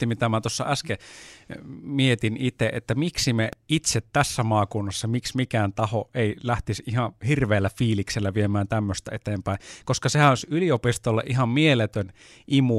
mitä mä tuossa äsken mietin itse, että miksi me itse tässä maakunnassa, miksi mikään taho ei lähtisi ihan hirveällä fiiliksellä viemään tämmöistä eteenpäin, koska sehän olisi yliopistolle ihan mieletön imu,